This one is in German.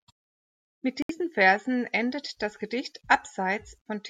Mit diesen Versen endet das Gedicht "Abseits" von